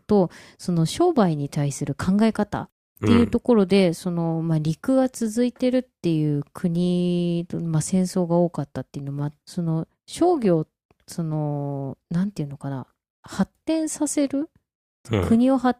と、その商売に対する考え方っていうところで、うん、そのまあ、陸が続いてるっていう国と、まあ、戦争が多かったっていうのもあったその商業その何て言うのかな発展させる、国を発